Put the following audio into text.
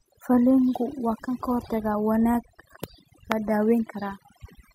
Faaligu waa ka hortag waana la daweyn karaa.